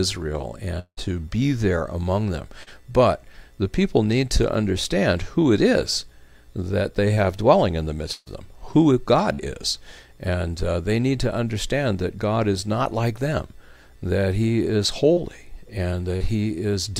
Israel and to be there among them. But the people need to understand who it is that they have dwelling in the midst of them, who God is. And uh, they need to understand that God is not like them, that he is holy and that he is